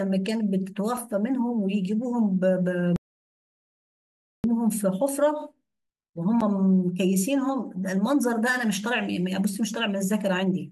لما كانت بتتوفى منهم ويجيبوهم ب- ب- ويرموهم في حفره وهم مكيسينهم ده المنظر ده انا مش طالع من- بصي مش طالع من الذاكره عندي